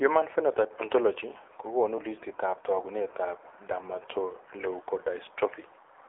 Human Phenotype ontology kokoonu listiitab taakunetab dermatoleukodystrophy.